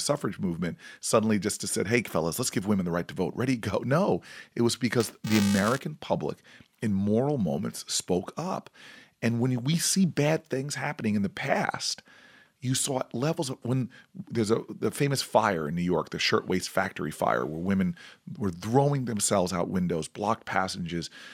suffrage movement suddenly just said, hey, fellas, let's give women the right to vote. Ready, go. No, it was because the American public in moral moments spoke up. And when we see bad things happening in the past, you saw levels of when there's a the famous fire in New York, the shirtwaist factory fire, where women were throwing themselves out windows, blocked passages,